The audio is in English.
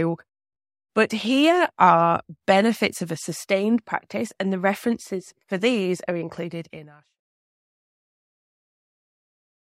But here are benefits of a sustained practice, and the references for these are included in our show notes. Yoga nidra